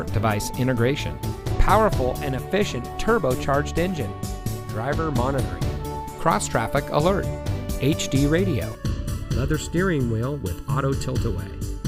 device integration, powerful and efficient turbocharged engine, driver monitoring, cross-traffic alert, HD radio, leather steering wheel with auto tilt-away,